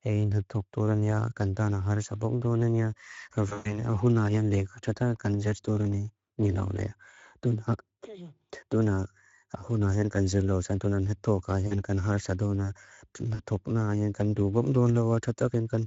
ayin hitu tura niya, kan tana harasa bongdona niya. Haba ngin, hun layan lekha, atchata kan zir tura ni, nilawa lekha. Tuna, tuna, hun layan kan zir lau, santunan hitu ka ayin kan harasa dona. Tuna tuk na ayin kan du bongdona lau, atchata kan kan